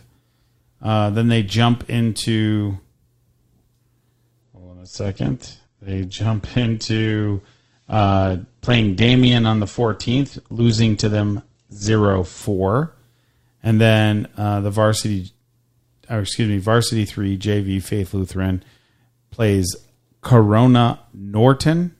Uh, then they jump into. Hold on a second. They jump into uh, playing Damien on the 14th, losing to them 0 4. And then uh, the varsity, or excuse me, varsity 3 JV Faith Lutheran plays Corona Norton,